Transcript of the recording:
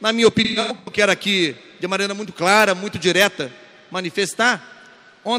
na minha opinião, que eu quero aqui de maneira muito clara, muito direta manifestar,